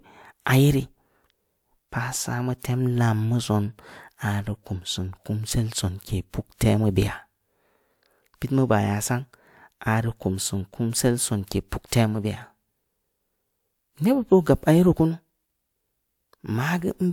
Aah yeri, paa samu, tem lam mu son, ari kunsiin kumsel son zong puktemu beya, bit mu baya sang, ari kunsiin kumsel son zong puktemu beya, nebbud boo gab ayeri kunu, mageu